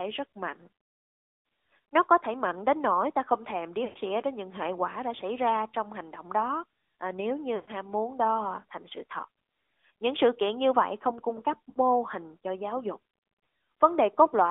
rất mạnh nó có thể mạnh đến nỗi ta không thèm điếm xỉa đến những hệ quả đã xảy ra trong hành động đó à, nếu như ham muốn đó thành sự thật những sự kiện như vậy không cung cấp mô hình cho giáo dục vấn đề cốt lõi